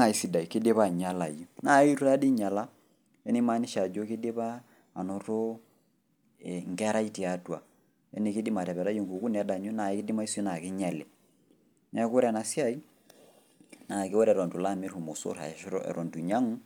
AI sidai